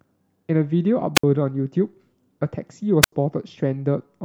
in a video uploaded on a taxi was spotted stranded